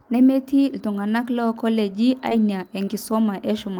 nemetii iltung'anak loonkoleji aaina enkisuma eshumata